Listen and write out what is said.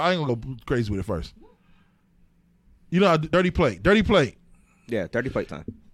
I ain't gonna go crazy with it first. You know, dirty plate, dirty plate. Yeah, dirty plate time.